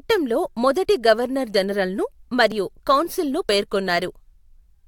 చట్టంలో మొదటి గవర్నర్ జనరల్ను మరియు కౌన్సిల్ను పేర్కొన్నారు.